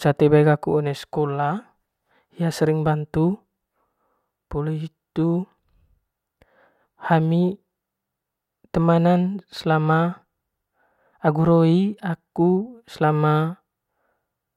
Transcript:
ca te bae gaku one sekola hia sering bantu poli hitu hami temanan agu roy aku selama